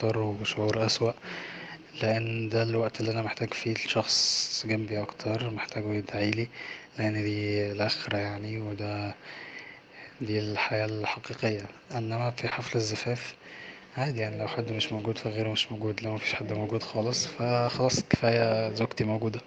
وبشعور اسوأ لأن دا الوقت اللي انا محتاج فيه الشخص جمبي اكتر محتاجه يدعيلي لان دي الآخرة يعني ودي الحياة الحقيقية انما في حفل الزفاف عادي يعني لو حد مش موجود ف غيره مش موجود لو مفيش حد موجود خالص ف خلاص كفاية زوجتي موجودة